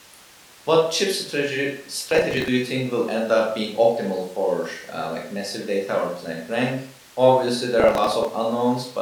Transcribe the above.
what chip strategy strategy do you think will end up being optimal for uh, like massive data or plank rank? Obviously, there are lots of unknowns, but